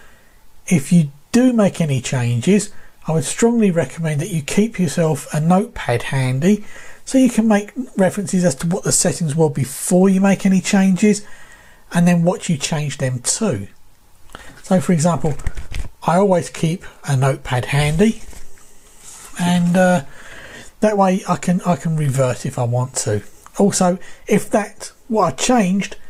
If you do make any changes, I would strongly recommend that you keep yourself a notepad handy so you can make references as to what the settings were before you make any changes and then what you change them to. So for example, I always keep a notepad handy and uh, that way I can I can revert if I want to. Also, if that what I changed